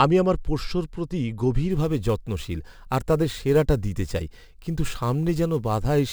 আমি আমার পোষ্যর প্রতি গভীরভাবে যত্নশীল আর তাদের সেরাটা দিতে চাই, কিন্তু সামনে যেন বাধা